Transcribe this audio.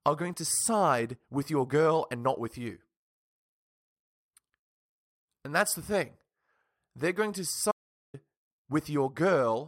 are going to side with your girl and not with you. And that's the thing. They're going to side with your girl